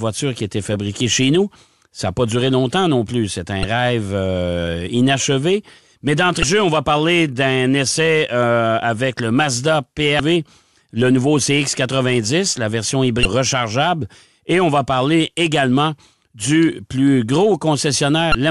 voiture qui était fabriquée chez nous. Ça n'a pas duré longtemps non plus. C'est un rêve euh, inachevé. Mais d'entrée jeu, on va parler d'un essai euh, avec le Mazda PHEV, le nouveau CX90, la version hybride rechargeable. Et on va parler également du plus gros concessionnaire